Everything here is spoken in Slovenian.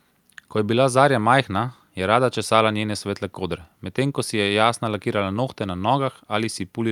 Ko je bila Zarja majhna, je rada česala njene svetle kodre, medtem ko si je Jasna lakirala nohte na nogah ali si pulila